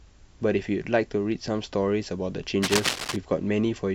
but if you'd like to read some stories about the changes we've got many for you